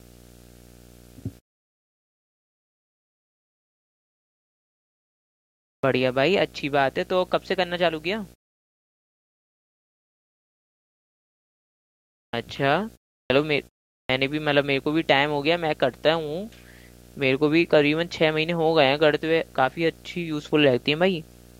बढ़िया भाई अच्छी बात है तो कब से करना चालू किया अच्छा चलो मे मैंने भी मतलब मेरे को भी टाइम हो गया मैं करता हूँ मेरे को भी करीबन छह महीने हो गए हैं करते हुए काफी अच्छी यूजफुल रहती है भाई